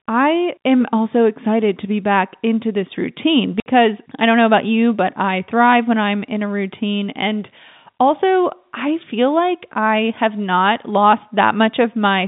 I am also excited to be back into this routine because I don't know about you, but I thrive when I'm in a routine and also, I feel like I have not lost that much of my